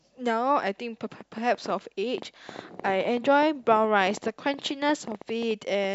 now I think per~ per~ perhaps of age I enjoy brown rice the crunchiness of it and